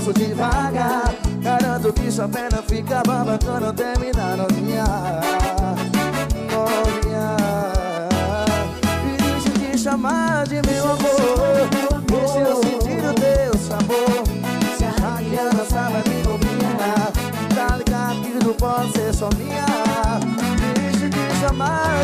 devagar Garanto que sua perna fica bamba quando terminar novinha Novinha Me deixa te chamar de meu amor Deixa eu sentir o teu sabor Se a criança vai me combinar Tá ligado que não pode ser só minha chamar